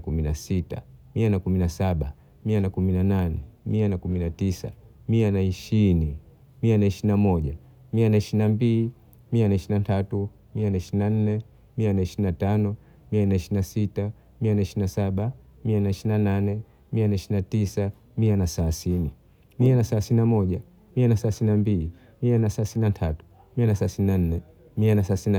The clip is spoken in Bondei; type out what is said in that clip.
kumi na sita, mia na kumi na saba, mia na kumi na nane, mia na kumi na tisa, mia na ishini, mia na ishini na moja, mia na ishini na mbili, mia na ishini na tatu, mia na ishini na nne, mia na ishini na tano, mia na ishini na sita, mia na ishini na saba, mia na ishini na nane, mia na ishini na tisa, mia na thelathini, mia na thelathini na moja, mia na thelathini na mbili, mia na thelathini na tatu, mia na thelathini na nne, mia na thelathini na